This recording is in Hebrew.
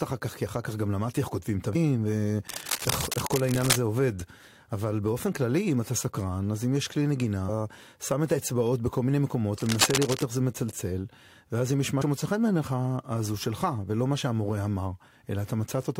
אחר כך, כי אחר כך גם למדתי איך כותבים תווים, ואיך כל העניין הזה עובד. אבל באופן כללי, אם אתה סקרן, אז אם יש כלי נגינה, אתה שם את האצבעות בכל מיני מקומות ומנסה לראות איך זה מצלצל, ואז אם יש משהו שמוצא חן בעיניך, אז הוא שלך, ולא מה שהמורה אמר, אלא אתה מצאת אותו